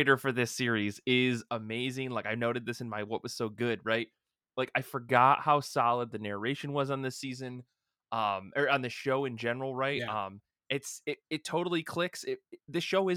for this series is amazing. Like I noted this in my what was so good, right? Like I forgot how solid the narration was on this season, um, or on the show in general, right? Yeah. Um, it's it, it totally clicks. It, it, this show